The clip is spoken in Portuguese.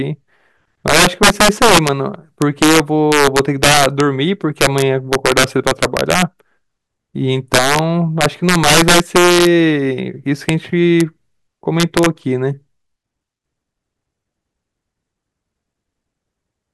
aqui. Mas eu acho que vai ser isso aí, mano. Porque eu vou, vou ter que dar, dormir, porque amanhã eu vou acordar cedo pra trabalhar. E então, acho que no mais vai ser isso que a gente Comentou aqui, né?